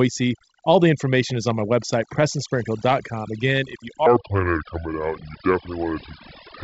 Boise. All the information is on my website, prestonsprinkle.com. Again, if you are planning on coming out, you definitely want to take,